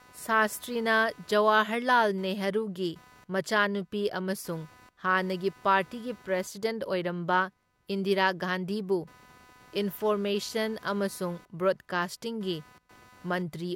ꯁꯥꯁꯇ꯭ꯔꯤꯅ ꯖꯋꯥꯍꯔꯂꯥꯜ ꯅꯦꯍꯔꯨꯒꯤ ꯃꯆꯥꯅꯨꯄꯤ ꯑꯃꯁꯨꯡ ꯍꯥꯟꯅꯒꯤ ꯄꯥꯔꯇꯤꯒꯤ ꯄ꯭ꯔꯦꯁꯤꯗꯦꯟꯠ ꯑꯣꯏꯔꯝꯕ ꯏꯟꯗꯤꯔꯥ ꯒꯥꯟꯙꯤꯕꯨ ꯏꯟꯐꯣꯔꯃꯦꯁꯟ ꯑꯃꯁꯨꯡ ꯕ꯭ꯔꯣꯠꯀꯥꯁꯇꯤꯡꯒꯤ ꯃꯟꯇ꯭ꯔꯤ